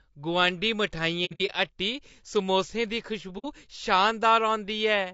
गुआंढी मठैइयें दी हट्टी समोसें दी खुशबू शानदार होंदी ऐ।